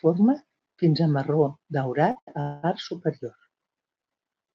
uniforme fins a marró daurat a part superior.